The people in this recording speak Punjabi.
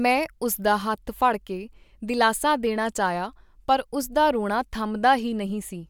ਮੈਂ ਉਸ ਦਾ ਹੱਥ ਫੜ ਕੇ ਦਿਲਾਸਾ ਦੇਣਾ ਚਾਹਿਆ ਪਰ ਉਸ ਦਾ ਰੋਣਾ ਥੰਮਦਾ ਹੀ ਨਹੀਂ ਸੀ.